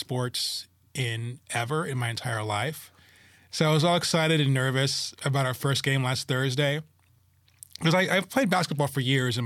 sports in ever in my entire life. So I was all excited and nervous about our first game last Thursday because I, have played basketball for years in